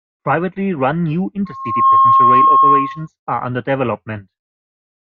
Privately run new inter-city passenger rail operations are under development.